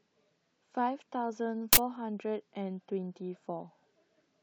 five thousand four hundred and twenty four